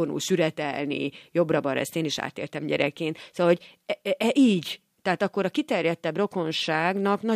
süretelni, jobbra-balra, ezt én is átéltem gyerekként. Szóval, hogy e- e-, e így tehát akkor a kiterjedtebb rokonságnak nagyobb